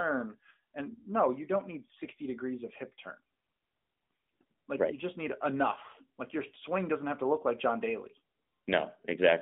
turn. And no, you don't need 60 degrees of hip turn. Like right. you just need enough. Like your swing doesn't have to look like John Daly. No, exactly.